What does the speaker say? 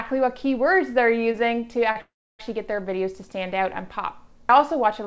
what keywords they're using to actually get their videos to stand out and pop. I also watch a